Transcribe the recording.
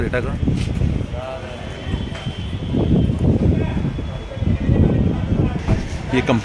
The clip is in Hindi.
क्रेटा का ये